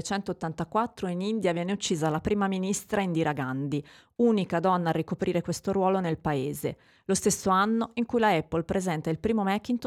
1984 in India viene uccisa la prima ministra Indira Gandhi, unica donna a ricoprire questo ruolo nel paese, lo stesso anno in cui la Apple presenta il primo Macintosh